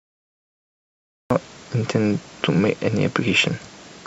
not intend to make any application